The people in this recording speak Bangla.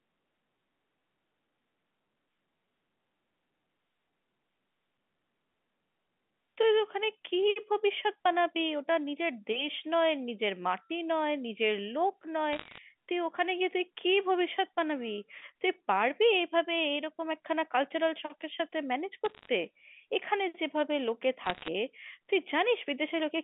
তুই ওখানে কি ভবিষ্যৎ বানাবি ওটা নিজের দেশ নয় নিজের মাটি নয় নিজের লোক নয় তুই ওখানে গিয়ে তুই কি ভবিষ্যৎ বানাবি তুই পারবি এভাবে এরকম একখানা কালচারাল শকের সাথে ম্যানেজ করতে এখানে যেভাবে লোকে থাকে তুই জানিস বিদেশে লোকে